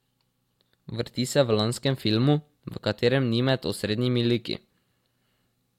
Vrti se v lanskem filmu, v katerem ni med osrednjimi liki.